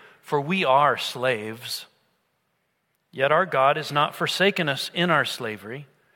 for we are slaves. Yet our God has not forsaken us in our slavery,